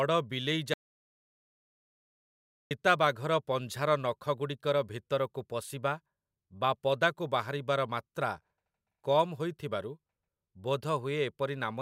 ବଡ଼ ବିଲେଇ ଚିତାବାଘର ପଞ୍ଝାର ନଖଗୁଡ଼ିକର ଭିତରକୁ ପଶିବା ବା ପଦାକୁ ବାହାରିବାର ମାତ୍ରା କମ୍ ହୋଇଥିବାରୁ ବୋଧହୁଏ ଏପରି ନାମ